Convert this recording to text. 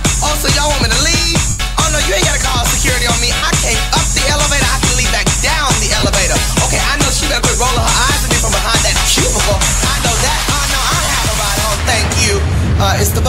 Oh, so y'all want me to leave? Oh, no, you ain't gotta call security on me. I came up the elevator, I can leave back down the elevator. Okay, I know she better quit rolling her eyes at me from behind that cubicle. I know that. Oh, no, I have a ride home, thank you. Uh, is the